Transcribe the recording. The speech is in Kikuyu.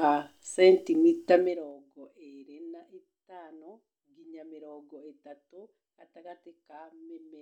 ha cenitimita mĩrongo ĩrĩ na ithano nginya mĩrongo ĩtatũ gatagatĩ ka mĩmera.